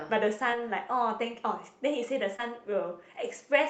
but the son like orh thank orh then he say the son will express